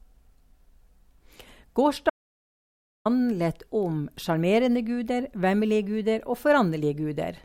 Gårsdagens handlet om sjarmerende guder , vemmelige guder og foranderlige guder.